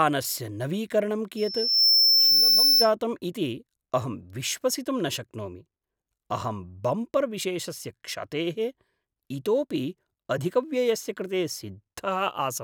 यानस्य नवीकरणं कियत् सुलभं जातम् इति अहं विश्वसितुं न शक्नोमि, अहं बम्पर् विशेषस्य क्षतेः इतोपि अधिकव्ययस्य कृते सिद्धः आसम्।